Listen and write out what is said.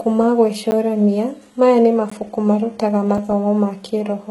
ma gwĩcũrania: Maya nĩ mabuku marũtaga mathomo ma kĩroho.